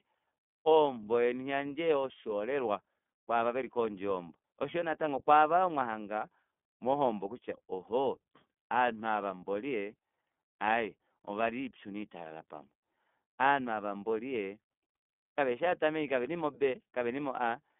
ohombo yeni iyandje yoo oshiholelwa kwaava veli kondje yohombo oshoyo natango kwaavo yoo mwahanga mohombo kutya ohh aanhu aava mboli ee ovalya oipyu noitalala pamwe ovanhu aava mboli ee kaveshi ovatameki kaveli mo b kavali mo a